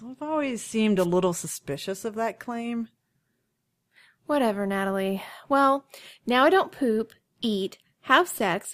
I've always seemed a little suspicious of that claim. Whatever, Natalie. Well, now I don't poop, eat, have sex,